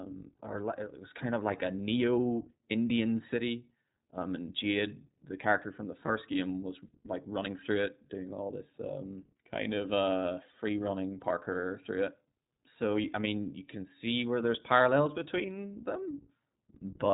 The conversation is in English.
um or it was kind of like a neo Indian city um and Jade the character from the first game was like running through it, doing all this um, kind of uh, free running parkour through it. So I mean, you can see where there's parallels between them,